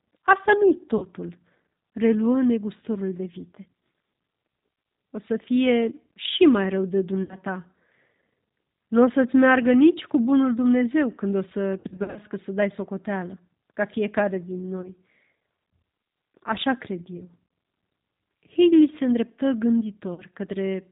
asta nu-i totul, reluă negustorul de vite. O să fie și mai rău de dumneata, nu o să-ți meargă nici cu bunul Dumnezeu când o să trebuiască să dai socoteală, ca fiecare din noi. Așa cred eu. Haley se îndreptă gânditor către